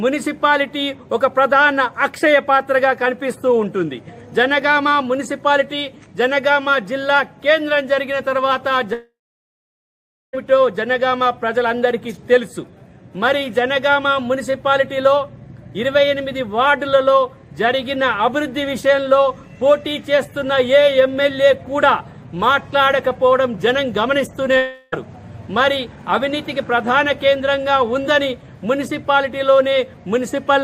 municipality ఒక ప్రధాన అక్షయ పాత్రగా కనిపిస్తూ ఉంటుంది జనగామ మున్సిపాలిటీ జనగామ జిల్లా కేంద్రం జరిగిన తర్వాత ఏమిటో జనగామ ప్రజలందరికీ తెలుసు మరి జనగామ మున్సిపాలిటీలో ఇరవై ఎనిమిది వార్డులలో జరిగిన అభివృద్ధి విషయంలో పోటీ చేస్తున్న ఏ ఎమ్మెల్యే కూడా మాట్లాడకపోవడం జనం గమనిస్తూనే ఉన్నారు మరి అవినీతికి ప్రధాన కేంద్రంగా ఉందని మున్సిపాలిటీలోనే మున్సిపల్